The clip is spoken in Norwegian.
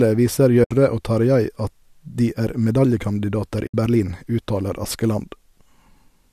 viser Jørre og Tarjei at de er medaljekandidater i Berlin , uttaler Askeland.